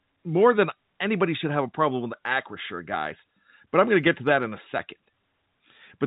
more than anybody should have a problem with Acrisure guys, but I'm going to get to that in a second. But